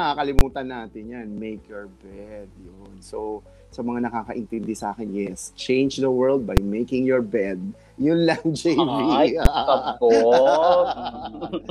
nakakalimutan natin 'yan, make your bed. 'Yun. So, sa mga nakakaintindi sa akin, yes, change the world by making your bed. Yun lang, JV. Ay, tapos.